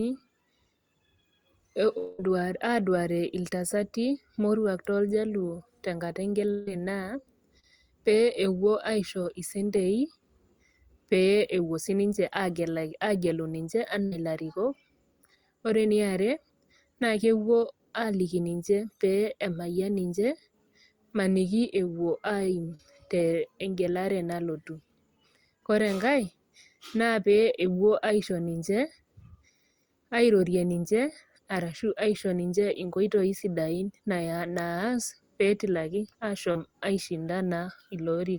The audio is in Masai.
aduare iltasati moruak toljaluo tenkata engelare naa pee ewuo aisho isentei pee ewuo sininche agelu ninche anaa ilarikok. Ore eniare naa ewuo aaliki ninche pee emayian ninche maniki ewuo aimu tengelare nalotu. Ore engai naa pee ewuo aisho ninche, airorie ninche arashu aisho ninche inkoitoi sidain naas petilaki ashom aishinda naa ilo orika